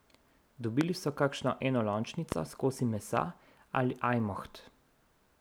Dobili so kakšno enolončnico s kosi mesa ali ajmoht.